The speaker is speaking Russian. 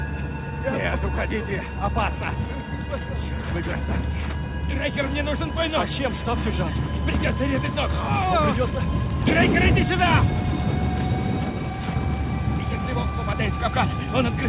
Я... Нет, уходите! Опасно! Черт, вы гражданские! Дрейкер, мне нужен твой нож! Зачем штаб сюжет? Придется резать ног! А, ну, придется! Дрейкер, иди сюда! Если волк попадает в капкан, он отгрызает